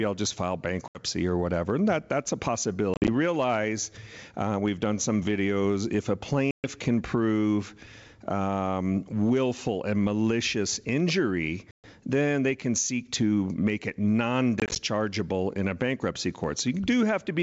I'll just file bankruptcy or whatever. And that, that's a possibility. Realize uh, we've done some videos. If a plaintiff can prove um, willful and malicious injury, then they can seek to make it non dischargeable in a bankruptcy court. So you do have to be